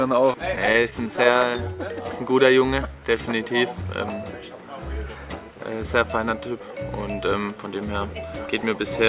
dann auch. Er ist ein sehr ist ein guter Junge, definitiv. Ähm, äh, sehr feiner Typ und ähm, von dem her geht mir bisher,